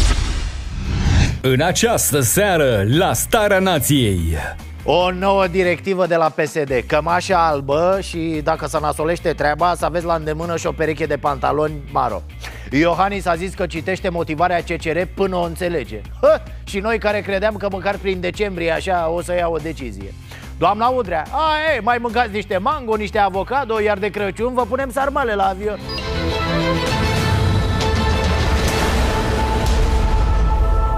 în această seară la Starea Nației. O nouă directivă de la PSD, cămașa albă și dacă se nasolește treaba, să aveți la îndemână și o pereche de pantaloni maro. Iohannis a zis că citește motivarea CCR până o înțelege. Ha! Și noi care credeam că măcar prin decembrie așa o să ia o decizie. Doamna Udrea, a, e, mai mâncați niște mango, niște avocado, iar de Crăciun vă punem sarmale la avion.